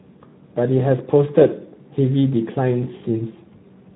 but it has posted heavy declines since